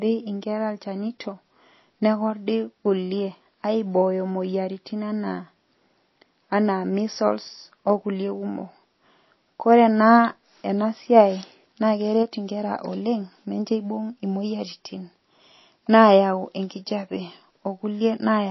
inkera ilchanito, nekordi kulie, aibooyo moyiaritin enaa, enaa measles, okulie kumok. Kore ena enasiai, naa keret inkera oleng', mincho ibung' imoyiaritin nayau enkijape, okulie nayau